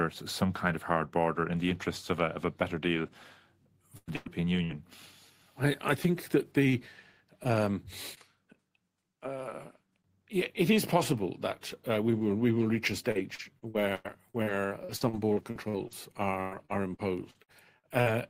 some kind of hard border, in the interests of a, of a better deal for the European Union? I, I think that the. Um, uh, yeah, it is possible that uh, we will we will reach a stage where where some border controls are are imposed. Uh,